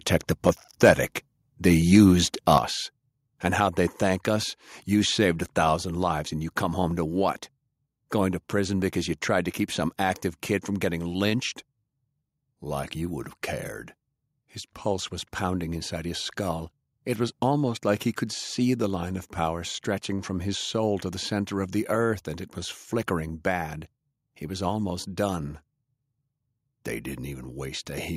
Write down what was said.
protect the pathetic they used us. And how'd they thank us? You saved a thousand lives and you come home to what? Going to prison because you tried to keep some active kid from getting lynched? Like you would have cared. His pulse was pounding inside his skull. It was almost like he could see the line of power stretching from his soul to the center of the earth, and it was flickering bad. He was almost done. They didn't even waste a